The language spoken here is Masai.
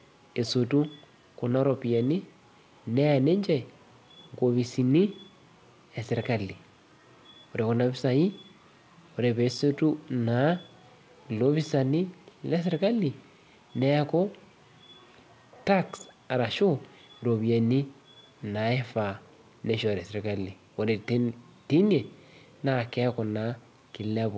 esotu kuna ropiyiani neya ninche nkopisini esirkali ore kuna pisai ore peesotu naa ilopisani lesirkali neaku tax arashu iropiyiani naifaa nishori sirkali ore te teine naa keeku naa kilepu